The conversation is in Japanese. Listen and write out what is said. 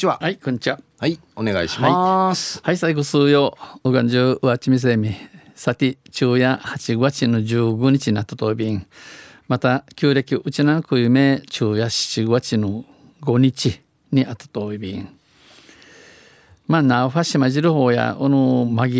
ちははいこんにちははいお願いします、はい、はい、最後数曜おがんじゅうわちみせみさて昼夜8月の15日なったとびんまた旧暦うちなく夢昼夜7月の5日にあったとびんまあなおファシマジル方やおのまぎ